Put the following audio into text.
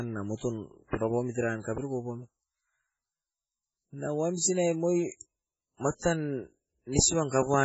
na moton purapomit eran kapiroko kuam. Na wamsin naim oi matan nisiban kapuanenia